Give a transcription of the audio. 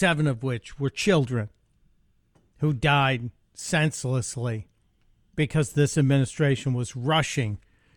seven of which were children who died senselessly because this administration was rushing